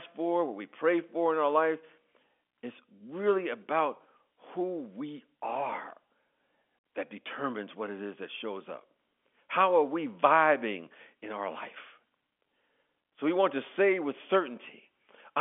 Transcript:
for, what we pray for in our life. It's really about who we are that determines what it is that shows up. How are we vibing in our life? So we want to say with certainty, I